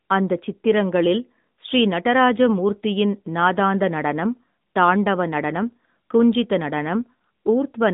அந்தச் சித்திரங்களில், ஸ்ரீநடராஜ மூர்த்தியின், நாதாந்த நடனம், தாண்டவ நடனம், குஞ்சித நடனம், ஊர்த்வ